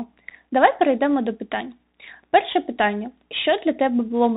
Давай перейдемо до питань. Перше питання: що для тебе було